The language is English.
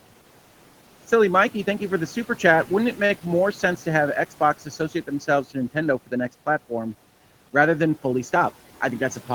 Silly Mikey, thank you for the super chat. Wouldn't it make more sense to have Xbox associate themselves to Nintendo for the next platform rather than fully stop? I think that's a